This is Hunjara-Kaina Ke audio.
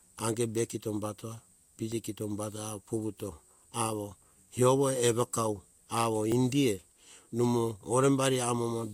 angebe kito humatoa pije kito humatoa vuvuto awo hiovu evekau awo indiea imo orembari amo